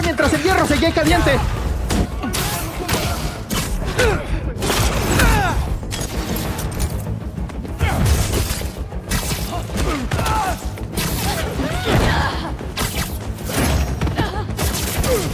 mientras el hierro seguía caliente.